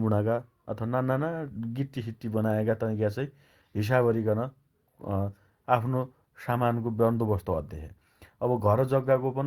ढुंगामुणाका अथवा नान्नाना गिट्टीसिट्टी बनाएका तैका चाइ हिसाब अरिकन अँ आफ्नो सामानको बन्दोबस्त अद्देछे । अब घरजग्गाको